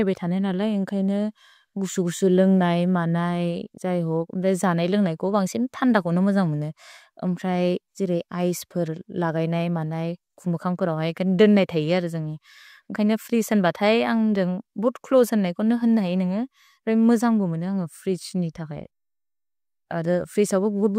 बैथने नलै। गुसु गुसु लन्ग् नैह्। मनै। जन इलन्ग् नैह्। अन्गो फ्रिज् थन्द। मुजन्ग् मुने। ऐस्क्रिम् लगै नैह्। मनै। कुम कन्कुर। देने थैय। जन्गि। फ्रिज् त्सन्बतै। अन्गो बोगुत् च्लोसे नैह्। मुजन्ग् मुने। अन्गो फ्रिज् त्सनि थगै। फ्रिज् हबो। भोगुत्